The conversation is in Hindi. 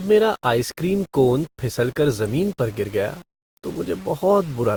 मेरा आइसक्रीम कोन फिसल कर जमीन पर गिर गया तो मुझे बहुत बुरा